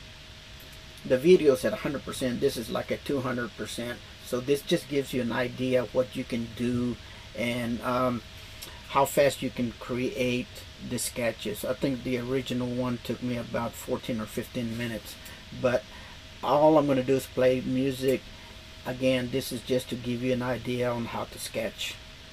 the videos at 100%. This is like at 200%. So this just gives you an idea of what you can do and um, how fast you can create the sketches. I think the original one took me about 14 or 15 minutes. But all I'm going to do is play music. Again, this is just to give you an idea on how to sketch.